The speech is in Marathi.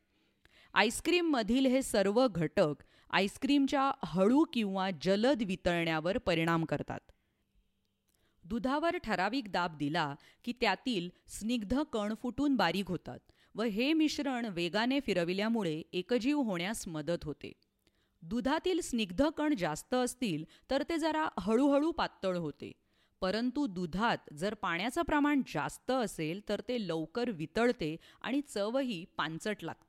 आईस्क्रीममधील हे सर्व घटक आईस्क्रीमच्या हळू किंवा जलद वितळण्यावर परिणाम करतात दुधावर ठराविक दाब दिला की त्यातील स्निग्ध कण फुटून बारीक होतात व हे मिश्रण वेगाने फिरविल्यामुळे एकजीव होण्यास मदत होते दुधातील स्निग्ध कण जास्त असतील तर ते जरा हळूहळू पातळ होते परंतु दुधात जर पाण्याचं प्रमाण जास्त असेल तर ते लवकर वितळते आणि चवही पांचट लागते